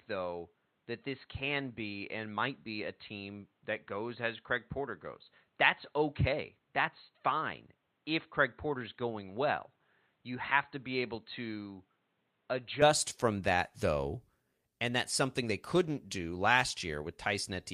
though that this can be and might be a team that goes as Craig Porter goes. That's okay. That's fine if Craig Porter's going well. You have to be able to adjust from that though, and that's something they couldn't do last year with Tyson